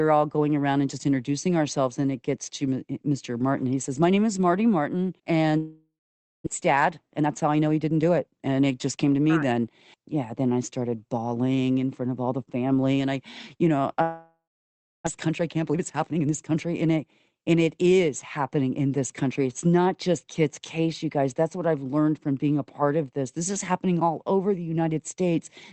were all going around and just introducing ourselves. And it gets to M- eh, Mr. Martin. He says, "My name is Marty Martin, and Kit's dad." And that's how I know he didn't do it. And it just came to me then. Yeah, then I started bawling in front of all the family, and I, you know, this country. I can't believe it's happening in this country. And it and it is happening in this country. It's not just Kit's case, you guys. That's what I've learned from being a part of this. This is happening all over the United States,